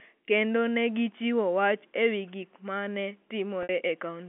kendo ne gichiwo wach e wi gik ma ne timore e kaonti.